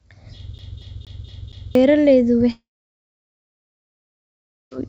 Beeraleydu waxay u